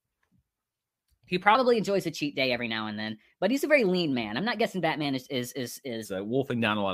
He probably enjoys a cheat day every now and then, but he's a very lean man. I'm not guessing Batman is is is is uh, wolfing down a lot